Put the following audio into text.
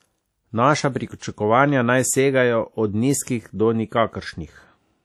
Naša pričakovanja naj segajo od nizkih do nikakršnih.